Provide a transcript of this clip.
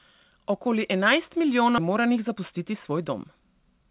Okoli enajst milijonov primoranih zapustiti svoj dom.